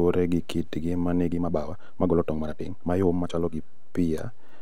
gi kitgi manigi mabawa magolo tong marateng, mayom machalo gi pear,